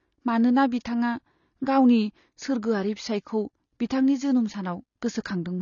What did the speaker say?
मानोना बिथांआ गावनि सोरगोआरि फिसाइखौ बिथांनि जोनोम सानाव गोसोखांदोंमोन।